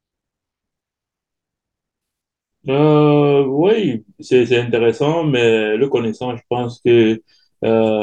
Euh, oui, c'est c'est intéressant, mais le connaissant, je pense que euh,